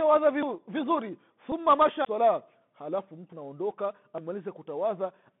kutawadha vizuri thumma masha swala halafu mtu anaondoka amemaliza kutawadha